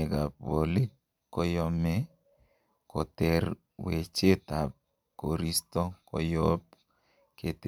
ab bolik koyomee koter wecheet ab koristo koyoop